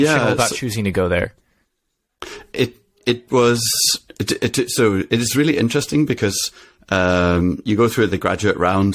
yeah, about so choosing to go there? It it was it, it, so it is really interesting because um, you go through the graduate round